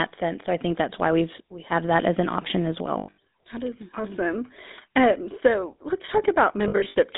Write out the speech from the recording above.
that sense. So I think that's why we've we have that as an option as well. That is awesome. Um, so let's talk about membership.